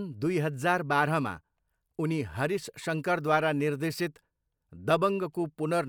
दुई हजार बाह्रमा, उनी हरिश शङ्करद्वारा निर्देशित दबङ्गको